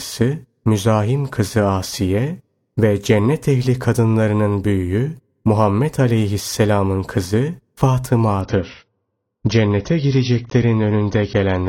karısı Müzahim kızı Asiye ve cennet ehli kadınlarının büyüğü Muhammed aleyhisselamın kızı Fatıma'dır. Cennete gireceklerin önünde gelenler